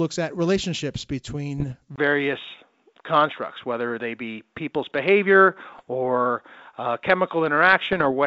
looks at relationships between various constructs whether they be people's behavior or uh, chemical interaction or what